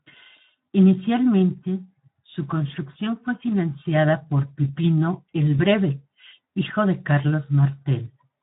Inicialmente, su construcción fue financiada por Pipino el Breve, hijo de Carlos Martel.